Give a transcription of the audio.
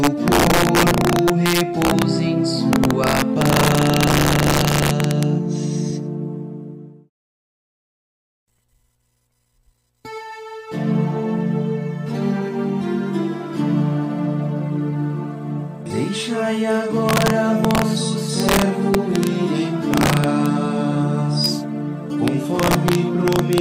corpo repouse em Sua paz. dormir em paz, conforme